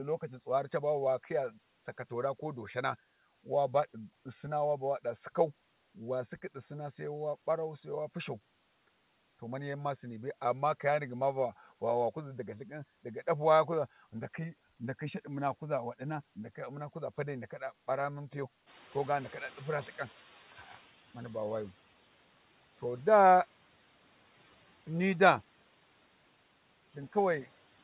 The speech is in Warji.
lokaci tsuwari caba wa khinya sakatona ko doshana waba ɗi sina waba wada sikau wa sikkhi ɗi sina sai wa ɓarau sai wa pushau to mani yan ma sini be, amma kayani gma va wa kuzi daga lthkan daga dapuwa wa kuza ghu ndakhi ghi ndakhi shadi muna kuza waɗina muna kuza padai ghi ndaka ɗa ɓara mun piyau ko ga ghi ndaka da tsipra lthikan aa mani ba wayu to daa ni daa lthin kawai